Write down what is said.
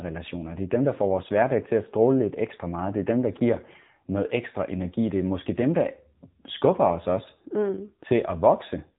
stjernerelationer. Det er dem, der får vores hverdag til at stråle lidt ekstra meget. Det er dem, der giver noget ekstra energi. Det er måske dem, der skubber os også mm. til at vokse.